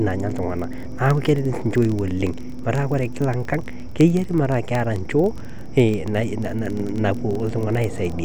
naya iltunganak , neku keret